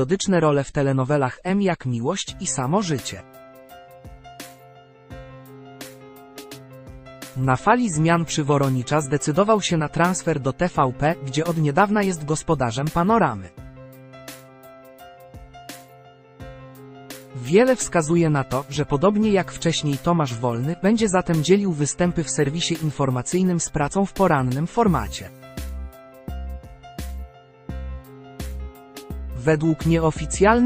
epizodyczne role w telenowelach M jak Miłość i Samo Życie. Na fali zmian przy Woronicza zdecydował się na transfer do TVP, gdzie od niedawna jest gospodarzem panoramy. Wiele wskazuje na to, że podobnie jak wcześniej Tomasz Wolny, będzie zatem dzielił występy w serwisie informacyjnym z pracą w porannym formacie. Według nieoficjalnych